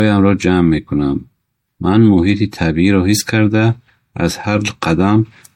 ҷамъ мекунам. Ман муҳити табииро ҳис карда, аз ҳар қадам